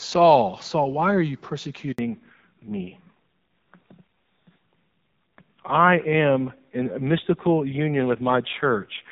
Saul, Saul, why are you persecuting me? I am in a mystical union with my church.